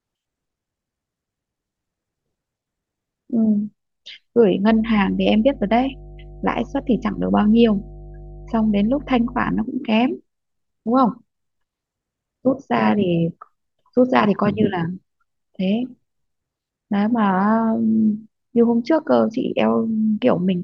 ừ. gửi ngân hàng thì em biết rồi đấy lãi suất thì chẳng được bao nhiêu xong đến lúc thanh khoản nó cũng kém đúng không rút ra thì rút ra thì coi như là thế đấy mà như hôm trước cơ chị eo kiểu mình